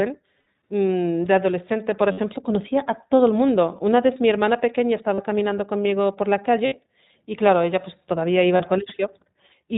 mm, de adolescente, por ejemplo, conocía a todo el mundo. Una vez mi hermana pequeña estaba caminando conmigo por la calle y claro, ella pues todavía iba al colegio y